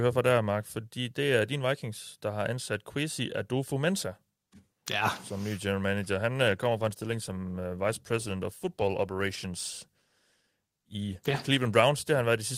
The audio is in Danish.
høre fra der, Mark, fordi det er din Vikings, der har ansat Quizzy Adolfo Mensa ja. som ny general manager. Han øh, kommer fra en stilling som øh, Vice President of Football Operations i ja. Cleveland Browns. Det har han været de sidste